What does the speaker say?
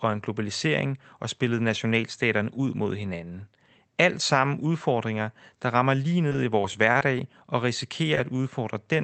og en globalisering og spillet nationalstaterne ud mod hinanden – alt sammen udfordringer, der rammer lige ned i vores hverdag og risikerer at udfordre den